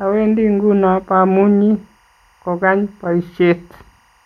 Awendi nguno bamunyi. Kogany boishiet